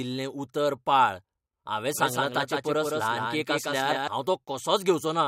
दिल्लें उतर पाळ. हांवें सांगला ताचेपरस ल्हान केक आसल्यार हांव तो कसोच घेवचो ना